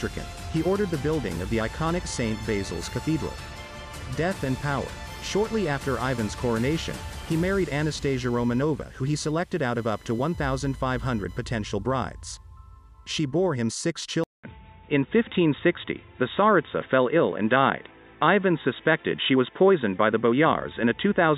he ordered the building of the iconic St. Basil's Cathedral. Death and Power Shortly after Ivan's coronation, he married Anastasia Romanova who he selected out of up to 1,500 potential brides. She bore him six children. In 1560, the Tsaritsa fell ill and died. Ivan suspected she was poisoned by the boyars and a 2001